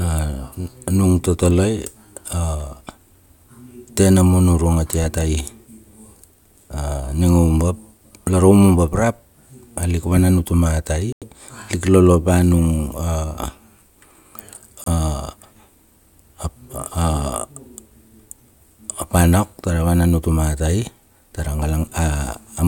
A nung tatalai a tena munurung atia tai a aning omubap, lar omubap rap, a lik vanam utuma tai. Alik lolo pa nung a a a panak tar a wanan utuma tai, tar a gala a